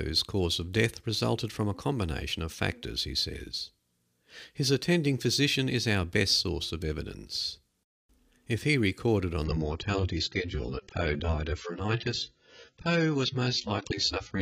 cause of death resulted from a combination of factors, he says. His attending physician is our best source of evidence. If he recorded on the mortality schedule that Poe died of phrenitis, Poe was most likely suffering